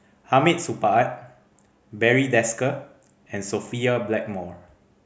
Hamid Supaat Barry Desker and Sophia Blackmore